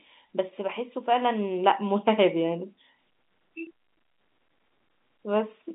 بس بحسه فعلا لا مرعب يعني بس